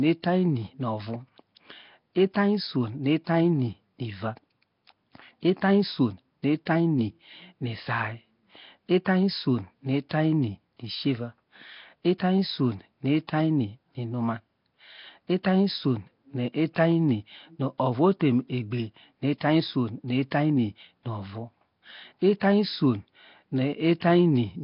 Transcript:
nu itanyini novu itany uswon nu itany ini iva itany uswon nu itany ini isay itany uswon nu itany ini ishieva itany uswon nu itany ini inuman itany uswon nu itany ini nu ovu emigbeiny itany iswon nutany ini novu itany iswon nuitany ini novu itany swon nu itanyi ini